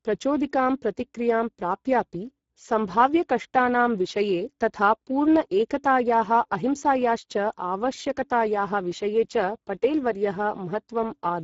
प्रचोदिकां प्रतिक्रियां प्राप्यापि, सम्भाव्यकष्टानां विषये तथा पूर्ण एकतायाः अहिंसायाश्च आवश्यकतायाः विषये च पटेल् वर्यः महत्त्वम्